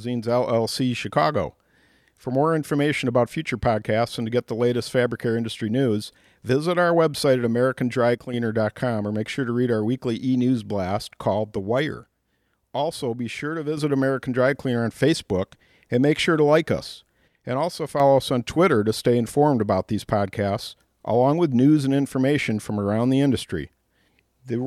LLC Chicago. For more information about future podcasts and to get the latest fabric care industry news, visit our website at americandrycleaner.com or make sure to read our weekly e-news blast called The Wire. Also, be sure to visit American Dry Cleaner on Facebook and make sure to like us. And also follow us on Twitter to stay informed about these podcasts, along with news and information from around the industry. The